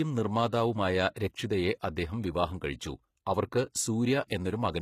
നിർമ്മാതാവുമായ രക്ഷിതയെ അദ്ദേഹം വിവാഹം കഴിച്ചു, അവർക്ക് സൂര്യ എന്നൊരു